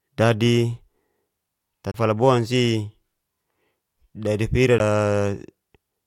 dadi tata falabon si ira